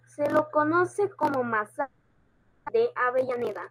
se lo conoce como Masacre de Avellaneda.